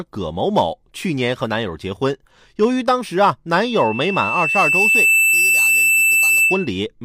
葛某某去年和男友结婚，由于当时啊男友没满二十二周岁，所以俩人只是办了婚礼，